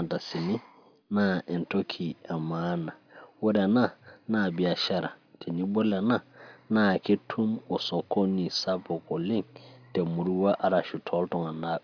oormandasini naa entoki emaana. ore ena naabiashara, tenibol ena, naa ketum osokoni sapuk oleng, temurua arashu tooltunganak